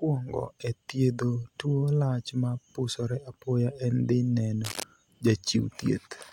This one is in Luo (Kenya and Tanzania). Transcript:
mokuongo e thiedho tuo lach ma pusore apoya en dhi neno jachiw thieth.